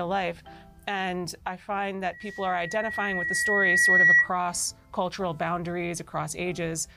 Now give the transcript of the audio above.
life. And I find that people are identifying with the stories sort of across cultural boundaries, across ages.